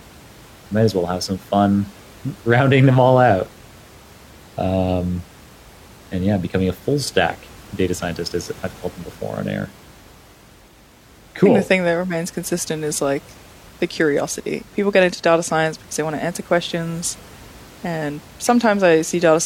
might as well have some fun rounding them all out. Um, and yeah, becoming a full stack data scientist, as I've called them before on air. Cool. the thing that remains consistent is like the curiosity. People get into data science because they want to answer questions. And sometimes I see data